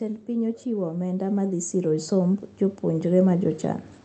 piny ochiwo omenda madhi siro somb jopuonjre majochan